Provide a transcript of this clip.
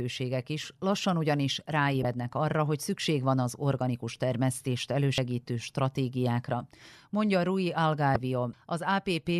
lehetőségek is, lassan ugyanis ráébrednek arra, hogy szükség van az organikus termesztést elősegítő stratégiákra, mondja Rui Algarvio, az